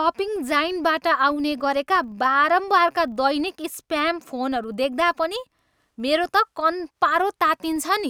Shopping जायन्टबाट आउने गरेका बारम्बारका दैनिक स्प्याम फोनहरू देख्दा पनि मेरो त कन्पारो तात्तिन्छ नि।